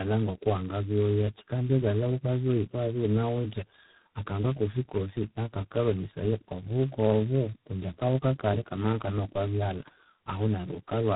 ngokuwanga byoya kyikanza ebyalha wukabyoya iwabya iwunawithe akandu akosikosi akakarwanisaya obuhuka obo kundi akahuka kalya kamakane okwabyalha ahu neryu wukalwalha